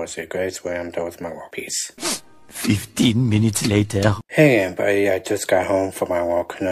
will see you guys when I'm done with my work piece. 15 minutes later. Hey everybody, I just got home from my walk not